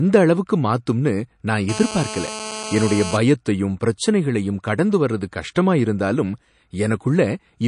இந்த அளவுக்கு மாத்தும்னு நான் எதிர்பார்க்கல! என்னோட பயத்தையும் பிரச்சனைகளையும் கடந்து வர்றது கஷ்டமா இருந்தாலும் எனக்குள்ள